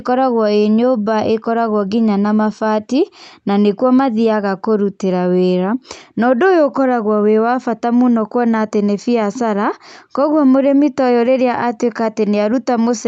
ĩkoragwo ĩ nyũmba ĩkoragwo nginya na mabati, nanĩkuo mathiaga kũrutĩra wĩra, nondũ ũyũ ũkorafwo wĩ wa bata mũno kuona atĩ nĩ biacara, koguo mũrĩmi ta ũyũ rĩrĩa atwĩka atĩ nĩaruta mũcere